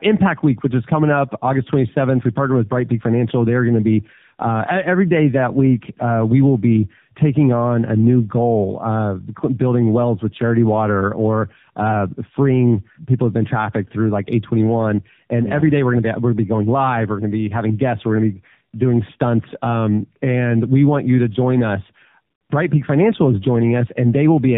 Impact Week, which is coming up August 27th. We partnered with Bright Peak Financial. They're going to be uh, every day that week. Uh, we will be taking on a new goal, uh, building wells with charity water or uh, freeing people who've been trafficked through like A21. And yeah. every day we're going to be we're going to be going live. We're going to be having guests. We're going to be doing stunts. Um, and we want you to join us Bright Peak Financial is joining us, and they will be